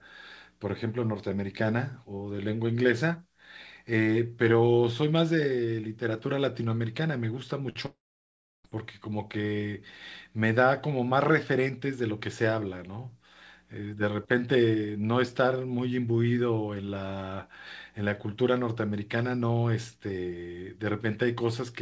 por ejemplo, norteamericana o de lengua inglesa. Eh, pero soy más de literatura latinoamericana, me gusta mucho porque como que me da como más referentes de lo que se habla, ¿no? Eh, de repente no estar muy imbuido en la, en la cultura norteamericana, no, este, de repente hay cosas que